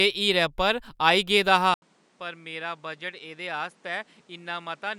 हीरे पर आई गेदा हा, पर मेरा बजट एह्दे आस्तै इन्ना मता